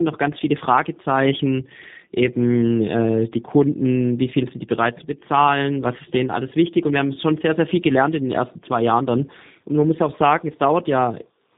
noch ganz viele Fragezeichen, eben äh, die Kunden, wie viel sind die bereit zu bezahlen, was ist denen alles wichtig und wir haben schon sehr, sehr viel gelernt in den ersten zwei Jahren dann und man muss auch sagen, es dauert ja